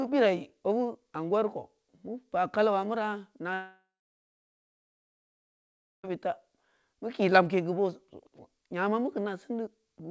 birai obu anguua reu ko mu pa kaleu ulaa mura na bid ta mu kii lamke geu boo soon nya mugu naa sin deu bu